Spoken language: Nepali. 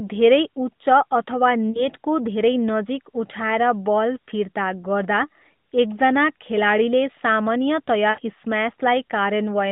धेरै उच्च अथवा नेटको धेरै नजिक उठाएर बल फिर्ता गर्दा एकजना खेलाडीले सामान्यतया स्म्यासलाई कार्यान्वयन